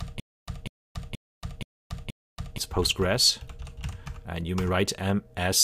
it's Postgres. And you may write MS